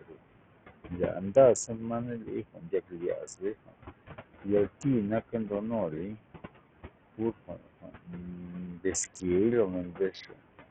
pero lea nda za ma ley jwa'n ndyak laz ley jwa'n yalti naka ndou pur- pur jwa'n mbes key lomen mbesxa